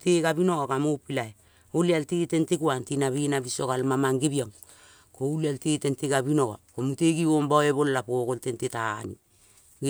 sa binongo ka mo ''pilai''. Olial te tente kuang ti na bena biso gal mong mangeviong. Ke olial le tente gabinongo ko mute gibong bai bola po gol tente ta ne.